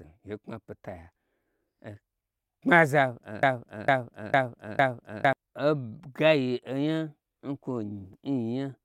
zem yi kpa pitaya ntna za o gayi onya n kwonyi nyinya